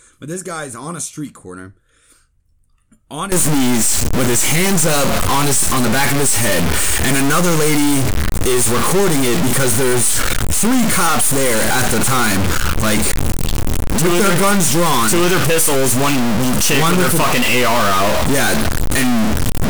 But this guy is on a street corner, on his knees with his hands up on his on the back of his head, and another lady is recording it because there's three cops there at the time, like two with their, their, guns drawn, two of their pistols, one chick one with, with their the, fucking AR out. Yeah, and